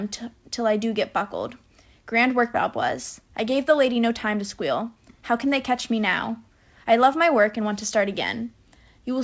t- till I do get buckled. Grand work job was. I gave the lady no time to squeal. How can they catch me now? I love my work and want to start again. You will